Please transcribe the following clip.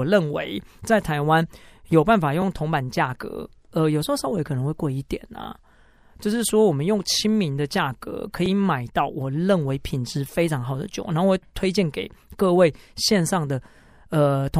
认为在台湾有办法用铜板价格，呃，有时候稍微可能会贵一点啊。就是说，我们用亲民的价格可以买到我认为品质非常好的酒，然后我推荐给各位线上的。呃，同